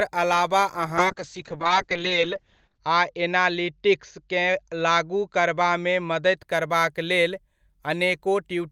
अलावा अहाँक सीखबाक लेल आ एनालिटिक्स केँ लागू करबामे मदति करबाक लेल अनेको